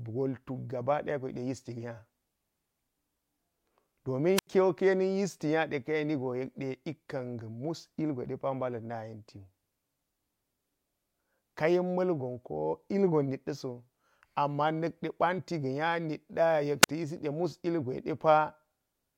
holtuk gaba daya wo yekde ysiki nya. Domin kiwo ka yenan yisti nya ka yenigo yekde ikan ga mus ilgwedepa balan na yentiwu. Kayen malgon ko ilgon nitɗaso amma nakdde pa̱ntiga nyanitda yekta yisida mus ilgwedepa